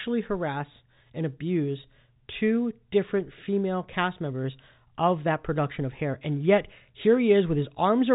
harass and abuse two different female cast members of that production of Hair. And yet, here he is with his arms